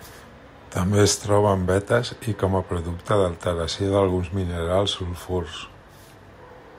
També es troba en vetes i com a producte d'alteració d'alguns minerals sulfurs.